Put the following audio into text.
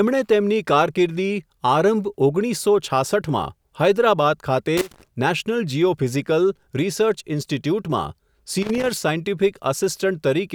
તેમણે તેમની કારકિર્દી, આરંભ ઓગણીસસો છાસઠમાં, હૈદ્રાબાદ ખાતે, નેશનલ જીઓફીઝીકલ, રીસર્ચ ઇન્સ્ટિટયૂટમાં, સીનિયર સાયન્ટીફીક આસિસ્ટન્ટ તરીકે,